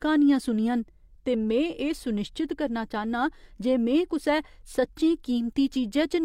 क्हानियां सुनियां न, ते में एह् सुनिश्चत करना चाह्न्नां जे में कुसै सच्चेें कीमती चीजै च